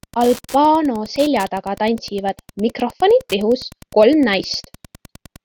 Al Bano selja taga tantsivad, mikrofonid pihus, kolm naist.